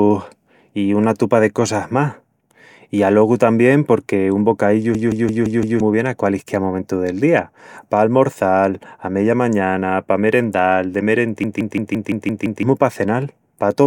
i una tupa de cosas más. I alogu tamién porque un bocaíllu mu bien a qualisquiá momentu del día, pa almorçal, a meya mañana, pa merendal, de merendilla mesmu pa cenal... Pa tó